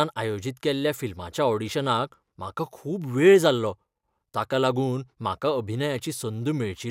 आयोजीत केल्ल्या फिल्माच्या ऑडिशनाक म्हाका खूब वेळ जाल्लो, ताका लागून म्हाका अभिनयाची संद मेळची